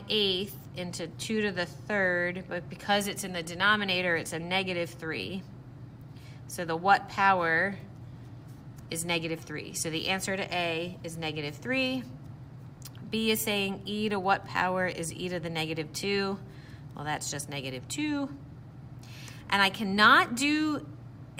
eighth into 2 to the third, but because it's in the denominator, it's a negative 3. So the what power is negative 3. So the answer to A is negative 3. B is saying e to what power is e to the negative 2? Well, that's just negative 2. And I cannot do